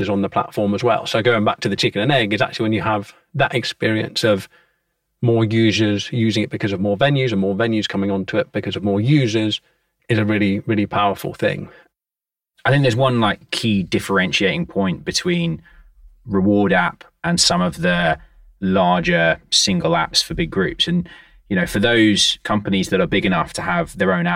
on the platform as well. So going back to the chicken and egg is actually when you have that experience of more users using it because of more venues and more venues coming onto it because of more users is a really, really powerful thing. I think there's one like key differentiating point between RWRD app and some of the larger single apps for big groups. And you know, for those companies that are big enough to have their own